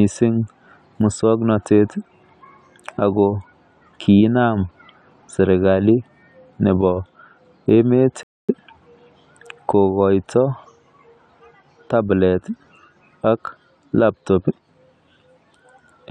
mising muswaknatet akiKinam serikali Nebo emet kokaito tablet ak labtob